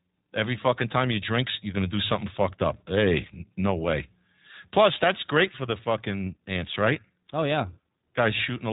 Every fucking time you drink, you're going to do something fucked up. Hey, n- no way. Plus, that's great for the fucking ants, right? Oh yeah. Guy's shooting a